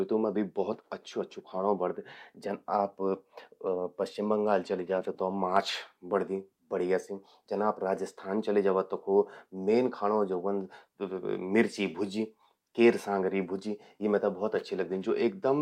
मां भी भौत अच्छू खाणों बणद। जन आप पश्चिम बंगाल चलि जा त तौ माछ बणदि बढ़िया से। जन आप राजस्थान चलि जावा तखौ जो मेन खाणों ज्वो व्हंद मिर्ची भुज्जी, केर सांगरी चि। यी मेते भौत अच्छी लगदिन। एकदम